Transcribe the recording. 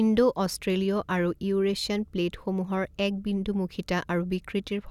Indo অষ্ট্ৰেলীয় আৰু Eurasian প্লেটসমূহৰ একবিন্দুমুখিতা আৰু বিকৃতিৰ